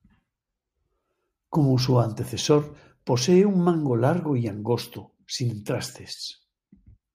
Como su antecesor, posee un mango largo y angosto, sin trastes.